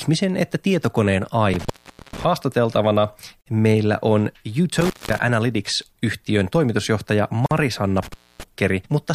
ihmisen että tietokoneen aivoin. Haastateltavana meillä on Utopia Analytics-yhtiön toimitusjohtaja Marisanna Paukkeri, mutta